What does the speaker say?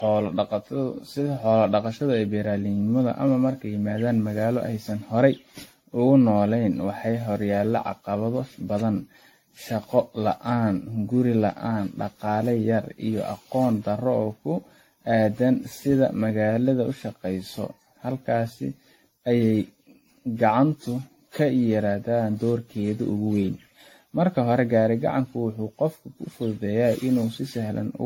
xoolo dhaqasho ama beeraleynimo. Marka ay yimaadaan magaalo aysan horey ugu nooleyn, waxaa horyaalla caqabado badan: shaqo la'aan, guri la'aan, dhaqaale yari, iyo aqoon darro ku aaddan sida magaalada u shaqeyso. Halkaas ayay gari-gacantu ka ciyaartaa doorkeedii ugu weynaa. Marka hore, gari-gacantu waxay qofka u fududeysaa inuu si sahlan